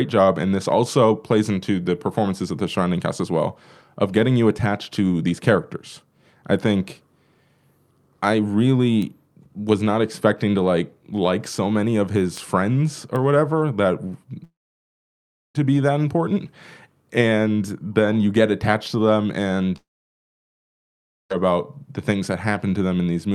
job, and this also plays into the performances of the surrounding cast as well, of getting you attached to these characters. I think I really was not expecting to like like so many of his friends or whatever that to be that important and then you get attached to them and about the things that happen to them in these